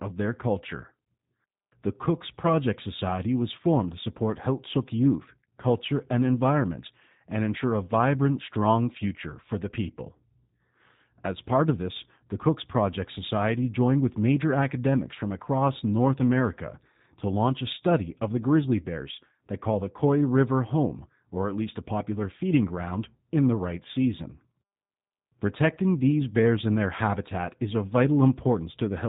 of their culture. The QQS Project Society was formed to support Heiltsuk youth, culture, and environment, and ensure a vibrant, strong future for the people. As part of this, the QQS Project Society joined with major academics from across North America – to launch a study of the grizzly bears that call the Koeye River home, or at least a popular feeding ground, in the right season. Protecting these bears and their habitat is of vital importance to the